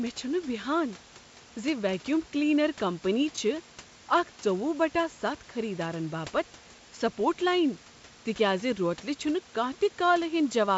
مےٚ چھنہٕ بہان زِ ویکیوم کلینر کمپنی چھ اکھ ژوٚوُہ بٹہ ستھ خٔریدارن باپتھ سپورٹ لاین تکیاز روتلہ چھنہٕ کانٛہہ تہ کالہِ ہُٖنٛد جواب